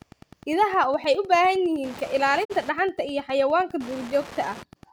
Idaha waxay u baahan yihiin ka ilaalin dhaxanta iyo xayawaanka duurjoogta ah.